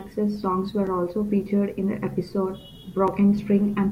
songs were also featured in the episode, "Broken String" and